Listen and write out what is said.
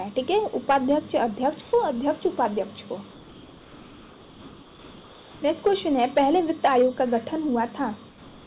है ठीक है उपाध्यक्ष अध्यक्ष को अध्यक्ष उपाध्यक्ष को नेक्स्ट क्वेश्चन है पहले वित्त आयोग का गठन हुआ था